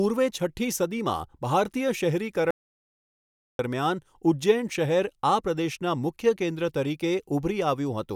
પૂર્વે છઠ્ઠી સદીમાં ભારતીય શહેરીકરણના દરમિયાન ઉજ્જૈન શહેર આ પ્રદેશના મુખ્ય કેન્દ્ર તરીકે ઉભરી આવ્યું હતું.